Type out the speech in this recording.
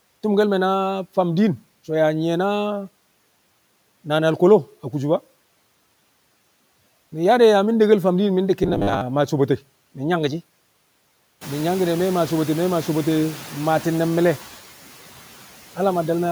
tu̱mkel me̱ na fam din so̱ yaa nyi̱ye̱ na nanal Kolo a Kujuba mi̱ yaa de̱ yaa mi̱ dekkel fam din mi̱ dikkin ne̱ me̱ a maa sobote mi̱ nyanki̱ shi̱ mi̱ nyanki̱ de̱ me̱ maa sobote me̱ maa sobote mmaati̱n ne̱m mi̱le̱ alam adal